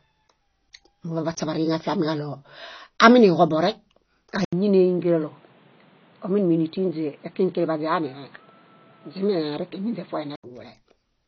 Muḃabaśebariŋe afiamiġaɭo aminiġoborek áeñinileingeralo. Ominuini tínźe ekĩkiliḃa źilanirẽe. Źiminilẽhe éñinźe neeġule.